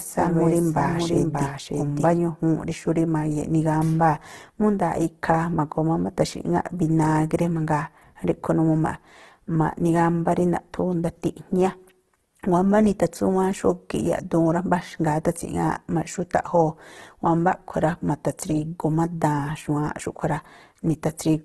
serbésá mú rí mba̱a̱ xedi̱, o̱ mbá ñújuunꞌ rí xú rí ma̱ꞌnigámbáa̱. Mú nda̱a̱ꞌ ikhaa, ma̱goo má mi̱tha̱xi̱ꞌŋáꞌ binágré mangaa, ríꞌkhui̱ numuu ma̱ꞌ ma̱ꞌnigámbá rí naꞌthúún ndatiꞌjñá. Wámbá nithatsúwáán xógíꞌ yaꞌduun rá, mbáxngaa átha̱tsi̱ꞌŋááꞌ maxútaꞌjoo. Wámbá a̱ꞌkhui̱ rá, ma̱tha̱tsrigu má ndaa xu̱wáánꞌ xúꞌkhui̱ rá, mi̱tha̱tsrigu